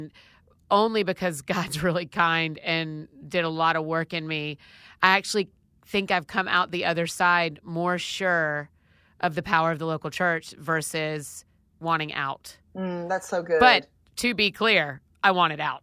only because God's really kind and did a lot of work in me. I actually think I've come out the other side more sure of the power of the local church versus wanting out. Mm, that's so good. But to be clear, I wanted out.